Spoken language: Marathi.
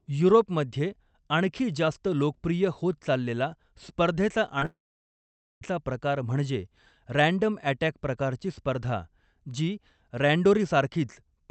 युरोपमध्ये आणखी जास्त लोकप्रिय होत चाललेला स्पर्धेचा प्रकार म्हणजे 'रँडम अटॅक' प्रकारची स्पर्धा, जी 'रँडोरी' सारखीच